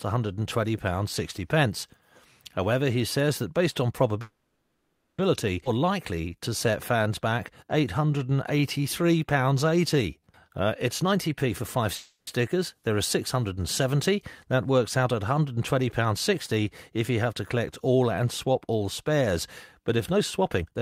£120.60. However, he says that based on probability, more likely to set fans back £883.80. Uh, it's 90p for five stickers. There are 670. That works out at £120.60 if you have to collect all and swap all spares. But if no swapping,